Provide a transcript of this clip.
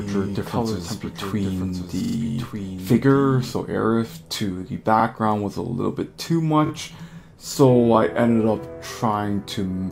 the color temperature differences between the figure, so Aerith, to the background was a little bit too much, so I ended up trying to